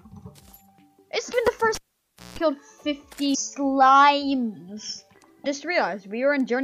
It's even the first killed 50 slimes. just realized, we are in journey